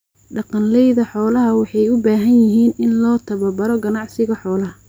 Dhaqanleyda xoolaha waxay u baahan yihiin in loo tababaro ganacsiga xoolaha.